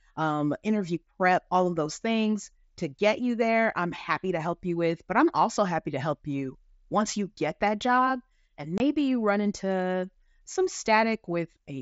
um, interview prep, all of those things, to get you there, I'm happy to help you with, but I'm also happy to help you once you get that job. And maybe you run into some static with a